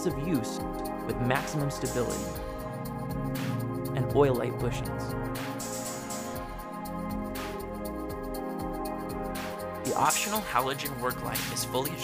of use with maximum stability and Oilite bushings. The optional halogen work light is fully